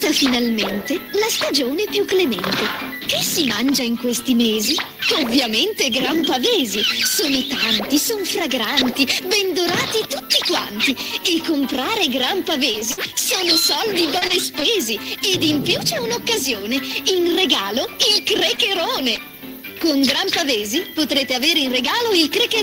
finalmente la stagione più clemente. Che si mangia in questi mesi? Ovviamente gran pavesi. Sono tanti, sono fragranti, ben dorati tutti quanti. E comprare gran pavesi sono soldi bene spesi. Ed in più c'è un'occasione. In regalo il crecherone. Con Gran Pavesi potrete avere in regalo il Crecherone,